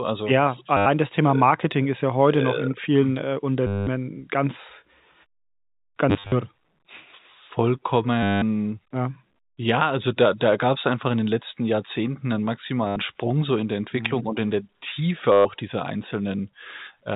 Also ja, allein das Thema äh, Marketing äh, ist ja heute noch äh, in vielen äh, Unternehmen ganz, ganz wirr. Vollkommen. Ja. Ja, also da, da gab es einfach in den letzten Jahrzehnten einen maximalen Sprung so in der Entwicklung mhm. und in der Tiefe auch dieser einzelnen,